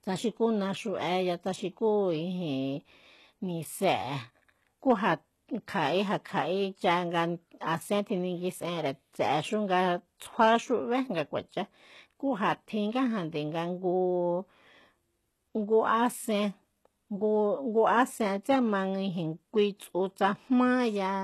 Tsa xuku naxú'e ijin tsa xulú nisé'e kú ja kja'e ja kja'echa asen tjininguis'enre tse'e nga tsjuaxú b'é nga kuachá kú ja tjinga nga ngu ngu asen ngu- ngu asen tse ma ijin kui tsu tsa jmá ya